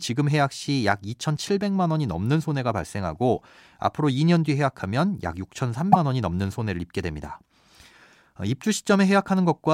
지금 해약 시 약 2,700만 원이 넘는 손해가 발생하고 앞으로 2년 뒤 해약하면 약 6,300만 원이 넘는 손해를 입게 됩니다. 어, 입주 시점에 해약하는 것과